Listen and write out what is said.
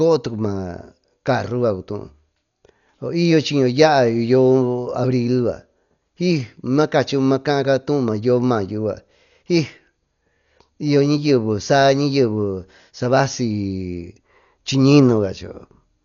macarro cubo y yo chiño yayo yoo abril yucua ijo machyyo caayo tuú maa yoo mayo yucua y yo ñayeve saa ñayeve savasi chiñino cachiyo